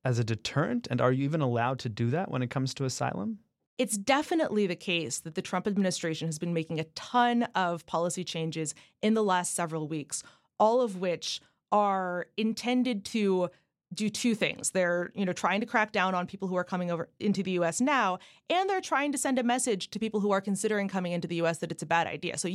as a deterrent? And are you even allowed to do that when it comes to asylum? It's definitely the case that the Trump administration has been making a ton of policy changes in the last several weeks, all of which are intended to do two things. They're, you know, trying to crack down on people who are coming over into the US now, and they're trying to send a message to people who are considering coming into the US that it's a bad idea. So